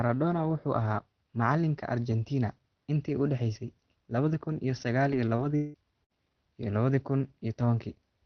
Maradona wuxuu ahaa macallinka Argentina intii u dhaxeysay lawadha kun iyo saqal iyo lawadhi kun iyo tawanki.